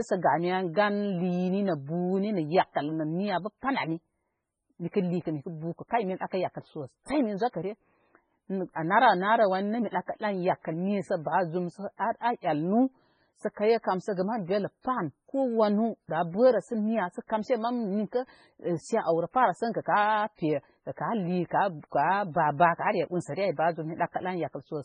gami gan lini nə boni nə yakəl bə nə niya bə niya bə pat, kay min dəkə yakəl min zokəre. An narə narə wani nə min dəkə yakəl nisə ba zum sə arae inu sə pə e kamsəgə mam belə pa am ko wanu da bərə ninkə sé awrə pa sə ənkə ape sə kə ali kə a bá bá are unsərə re aw